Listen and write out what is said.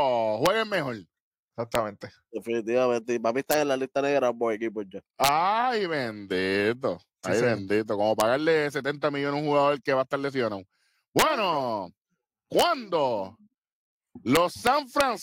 Jueguen mejor. Exactamente. Definitivamente. Para está en la lista negra por equipos ya. Ay, bendito. Ay, bendito. Como pagarle 70 millones a un jugador que va a estar lesionado. Bueno, ¿cuándo? Los San